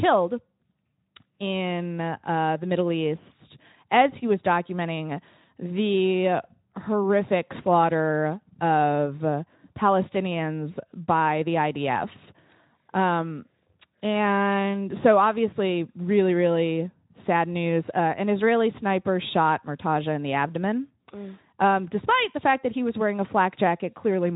killed in uh, the Middle East as he was documenting the horrific slaughter of Palestinians by the IDF. Um, and so, obviously, really, really sad news. Uh, an Israeli sniper shot Murtaja in the abdomen, mm. um, despite the fact that he was wearing a flak jacket clearly